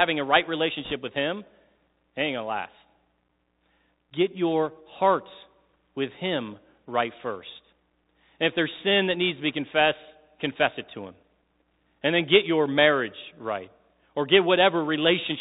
having a right relationship with Him ain't gonna last. Get your heart with Him right first. And if there's sin that needs to be confessed, confess it to Him. And then get your marriage right, or get whatever relationship